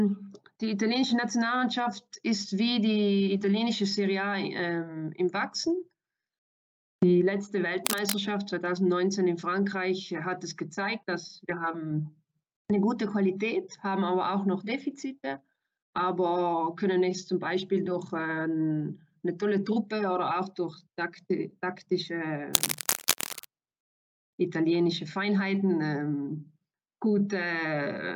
die italienische Nationalmannschaft ist wie die italienische Serie A ähm, im Wachsen. Die letzte Weltmeisterschaft 2019 in Frankreich hat es gezeigt, dass wir haben eine gute Qualität, haben aber auch noch Defizite aber können es zum Beispiel durch ähm, eine tolle Truppe oder auch durch takti taktische ähm, italienische Feinheiten ähm, gut, äh,